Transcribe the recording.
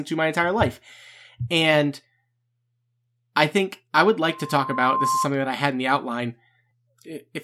to my entire life. And I think I would like to talk about this is something that I had in the outline. If